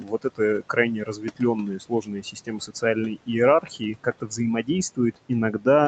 вот эта крайне разветвленная, сложная система социальной иерархии как-то взаимодействует. Иногда